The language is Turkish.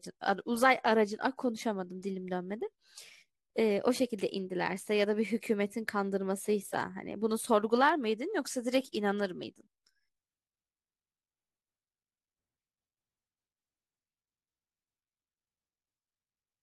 uzay aracın ah, konuşamadım dilim dönmedi. Eee, o şekilde indilerse ya da bir hükümetin kandırmasıysa hani bunu sorgular mıydın yoksa direkt inanır mıydın?